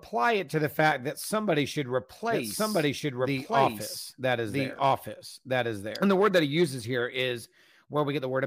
apply it to the fact that somebody should replace the office that is there. And the word that he uses here is where we get the word